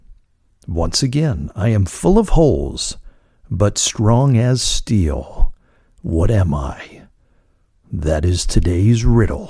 Once again, I am full of holes but strong as steel. What am I? That is today's riddle,